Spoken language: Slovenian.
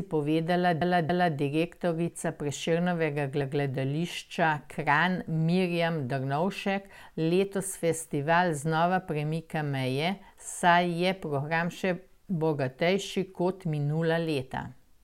povedala direktorica Prešernovega gledališča Kranj Mirjam Drnovšček, letos festival znova premika meje, saj je program še bogatejši kot minula leta.